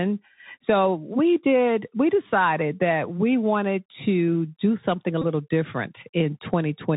So we did, we decided that we wanted to do something a little different in 2022.